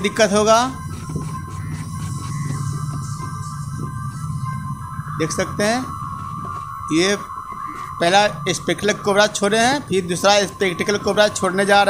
दिक्कत होगा देख सकते हैं ये पहला स्पेक्टिकल कोबरा छोड़े हैं फिर दूसरा स्पेक्टिकल कोबरा छोड़ने जा